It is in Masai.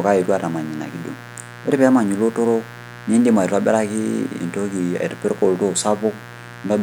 aetu atamany ina kidong'. Ore peemany ilotorrok nindim aitobirakii entoki, aitibirr oltoo sapuk nintobirr